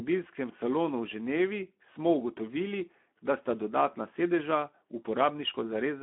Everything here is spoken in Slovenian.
avtomobilskem salonu v Ženevi smo ugotovili, da sta dodatna sedeža uporabniško zares